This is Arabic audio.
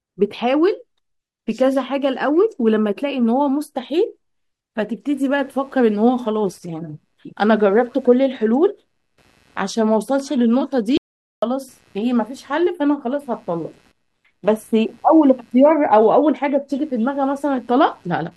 بتحاول في كذا حاجه الاول ولما تلاقي ان هو مستحيل فتبتدي بقى تفكر ان هو خلاص يعني انا جربت كل الحلول عشان ما اوصلش للنقطه دي فخلاص هي ما فيش حل فانا خلاص هتطلق بس اول اختيار او اول حاجه بتيجي في دماغها مثلا الطلاق لا لا